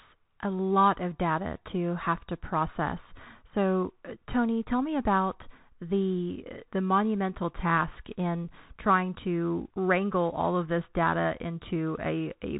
a lot of data to have to process. So, uh, Tony, tell me about the the monumental task in trying to wrangle all of this data into a, a